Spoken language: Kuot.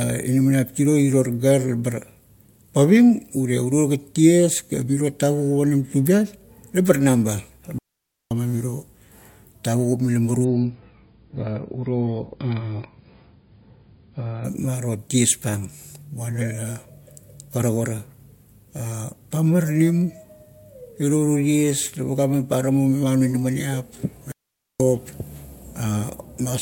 inamaniap tiro, iror gar labar paving, urie uror gat ties ga miro gat tavukup onim tubiat la bar nam ba, ebar ma miro tavukup mila murum ga uro maro tiespang muana karukara pa maranim iro uro ties la paga man paramo me un inamaniap, me lop